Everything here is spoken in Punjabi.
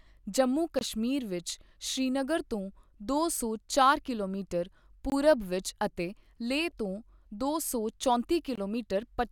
ਜੰਮੂ ਕਸ਼ਮੀਰ ਵਿੱਚ ਸ੍ਰੀਨਗਰ ਤੋਂ ਦੋ ਸੌ ਚਾਰ ਕਿਲੋਮੀਟਰ ਪੂਰਬ ਵਿੱਚ ਅਤੇ ਲੇਹ ਤੋਂ ਦੋ ਸੌ ਚੌਂਤੀ ਕਿਲੋਮੀਟਰ